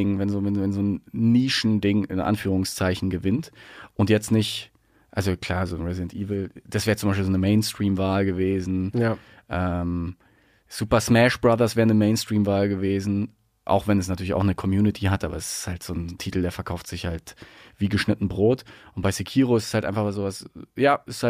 wenn so, wenn, wenn so ein Nischending in Anführungszeichen gewinnt und jetzt nicht, also klar, so ein Resident Evil, das wäre zum Beispiel so eine Mainstream-Wahl gewesen. Ja. Ähm, Super Smash Brothers wäre eine Mainstream-Wahl gewesen, auch wenn es natürlich auch eine Community hat, aber es ist halt so ein Titel, der verkauft sich halt wie geschnitten Brot. Und bei Sekiro ist es halt einfach sowas, ja, ist halt